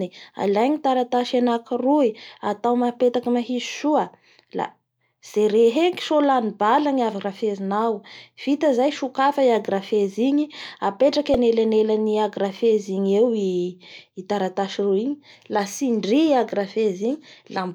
aay ny taratasy anaky roy, atao mipetaky mahintsy soa la jere heky so lany baa ny agrefeuse nao, vita zay sokafa i agrafeuse igny apetraky anelanelan'ny agrafesy igny eo itaratasy roy igny la tsindry i agrafesy igny, la